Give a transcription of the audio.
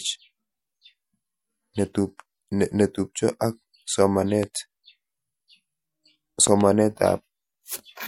netubcho ak somanetab